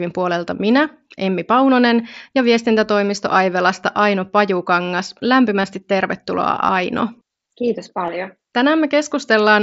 puolelta minä, Emmi Paunonen, ja viestintätoimisto Aivelasta Aino Pajukangas. Lämpimästi tervetuloa Aino. Kiitos paljon. Tänään me keskustellaan